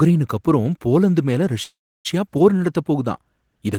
உக்ரைனுக்கு அப்புறம் போலந்து மேல ரஷ்யா போர் நடத்தப்போகுதாம், இத